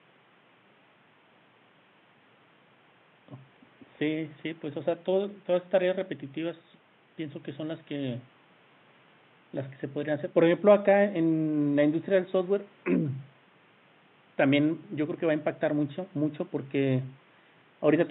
O- Sí, sí, pues, o sea, todo, todas estas tareas repetitivas pienso que son las que, las que se podrían hacer. Por ejemplo, acá en la industria del software también yo creo que va a impactar mucho, mucho porque ahorita